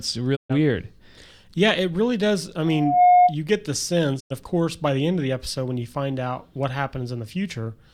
it's really weird. Yeah, it really does. I mean, you get the sense, of course, by the end of the episode, when you find out what happens in the future,